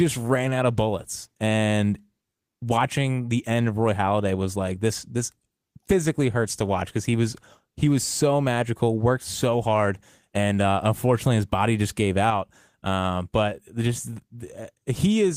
just ran out of bullets and watching the end of Roy Halladay was like this this physically hurts to watch because he was he was so magical worked so hard and uh, unfortunately his body just gave out um, but just he is